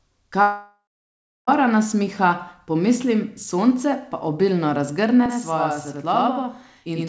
gora nasmiha, pomislim, sonce pa obilno razgrne svojo svetlobo in toploto